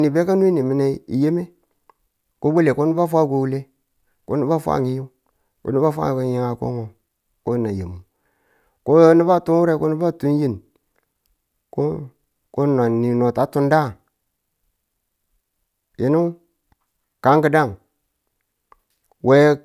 ni be ka nwe niminye yeme ko bwale ko nubu a fwa ko wule ko nubu a fwa yim ko nubu a fwa yim nge ko ngo ko na yamin ko nubu a tun wure ko nubu a tun yim ko ko nan ni no ta tunda? yinu kan ki̱dan we